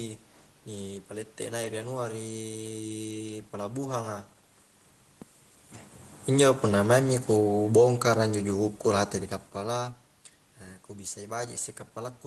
ni palette i naik ri anua ri pelabuhanga injo punna maing mi ku bongkara injo juku'ku rate ri kappala ku bissai baji isse kappala ku